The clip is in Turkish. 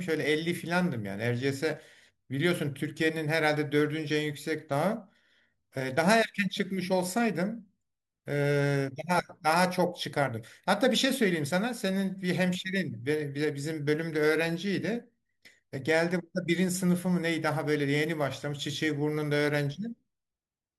şöyle 50 filandım yani. Erciyes'e biliyorsun Türkiye'nin herhalde dördüncü en yüksek dağı. Ee, daha erken çıkmış olsaydım e, daha daha çok çıkardım. Hatta bir şey söyleyeyim sana. Senin bir hemşerin ve- bir de bizim bölümde öğrenciydi. E, geldi burada birinci sınıfı mı neyi daha böyle yeni başlamış. Çiçeği burnunda öğrenci.